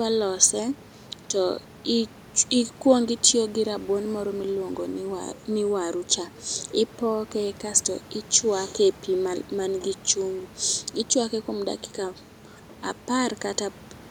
lose to i ikwong itiyo gi rabuon moro miluongo ni wa ni waru cha. Ipoke kasto ichwake epii manigi chumbi , ichwake kuom dakika apar kata